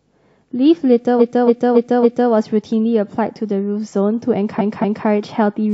leaf litter was routinely applied to the root zone to encourage healthy